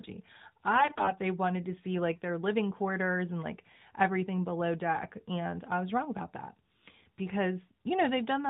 I thought they wanted to see like their living quarters and like everything below deck, and I was wrong about that. Because, you know, they've done that